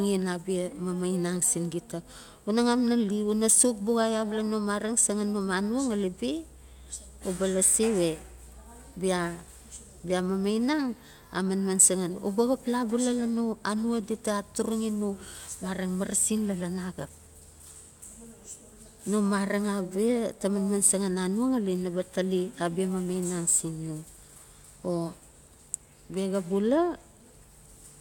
mulaxen abia mamainen sin gita. Una xum nan li una sok buxai abala